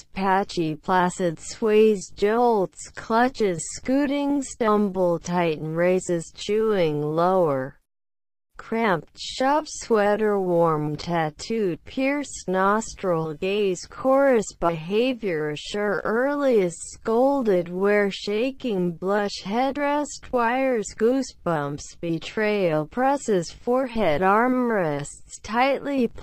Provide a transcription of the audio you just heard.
patchy placid sways, jolts, clutches, scooting, stumble, tighten, races, chewing, lower. Cramped shove sweater warm tattooed pierced nostril gaze chorus behavior sure earliest scolded wear shaking blush headrest wires goosebumps betrayal presses forehead armrests tightly